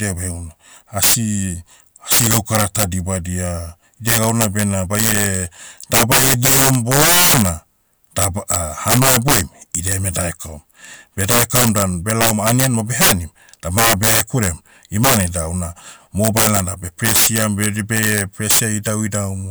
behounu. Asi- asi gaukara ta dibadia. Idia gauna bena baie, dabai ediho bona, dab- hanua eboim, idia eme daekaum. Bedaekaum dan belaom anian mo beha anim, dama bea hekurem, imanai da una, mobile nada beh presiam beri beie presia idauidaumu.